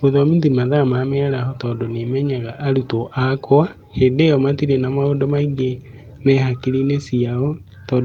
gũthomithia mathaa ma mĩaraho tondũ nĩmenyaga arutwo akwa hĩndĩ ĩyo matirĩ na maũndũ maingĩ me hakiri-inĩ ciao, tondũ